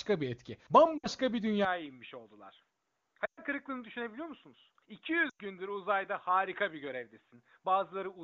başka bir etki. Bambaşka bir dünyaya inmiş oldular. Hayal kırıklığını düşünebiliyor musunuz? 200 gündür uzayda harika bir görevdesin. Bazıları